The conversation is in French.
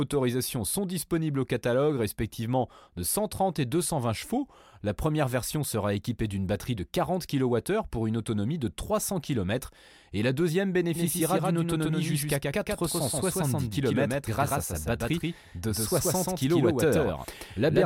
motorisations sont disponibles au catalogue, respectivement de 130 et 220 chevaux. La première version sera équipée d'une batterie de 40 kWh pour une autonomie de 300 km, et la deuxième bénéficiera d'une autonomie jusqu'à 470 km grâce à sa batterie de 60 kWh. La